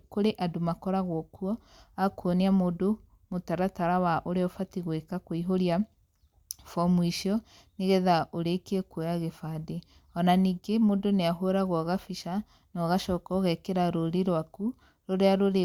kũrĩ andũ makoragwo kuo, a kuonia mũndũ mũtaratara wa ũrĩa ũbatiĩ gwĩka kũihũria bomu icio, nĩgetha ũrĩkie kuoya gĩbandĩ. Ona ningĩ mũndũ nĩ ahũragwo gabica, na ũgacoka ũgekĩra rũrĩ rwaku rũrĩa